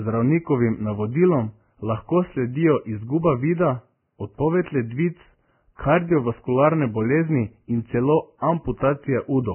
zdravnikovim navodilom, lahko sledijo izguba vida, odpoved ledvic, kardiovaskularne bolezni in celo amputacija udov.